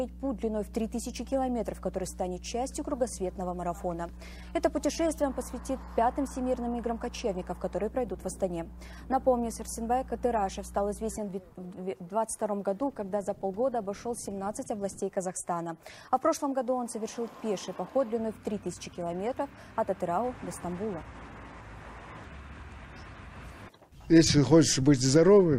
путь длиной в 3000 километров, который станет частью кругосветного марафона. Это путешествие он посвятит пятым всемирным играм кочевников, которые пройдут в Астане. Напомню, Сарсенбай Катырашев стал известен в 2022 году, когда за полгода обошел 17 областей Казахстана. А в прошлом году он совершил пеший поход длиной в 3000 километров от Атырау до Стамбула. Если хочешь быть здоровым,